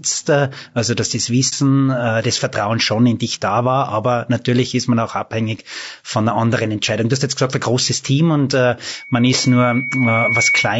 äh, also dass das Wissen, äh, das Vertrauen schon in dich da war, aber natürlich ist man auch abhängig von einer anderen Entscheidung. Du hast jetzt gesagt, ein großes Team und äh, man ist nur was Kleines